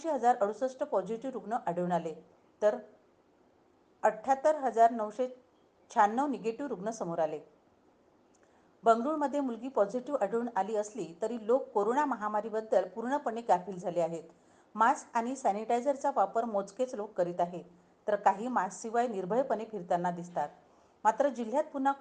हजार अडुसष्ट पॉझिटिव्ह रुग्ण आढळून आले तर अठ्ठ्याहत्तर हजार नऊशे शहाण्णव निगेटिव्ह रुग्ण समोर आले बंगळूरमध्ये मुलगी पॉझिटिव्ह आढळून आली असली तरी लोक कोरोना महामारीबद्दल पूर्णपणे गाफील झाले आहेत मास्क आणि सॅनिटायझरचा वापर मोजकेच लोक करीत आहेत तर काही मास्कशिवाय निर्भयपणे फिरताना दिसतात मात्र जिल्ह्यात पुन्हा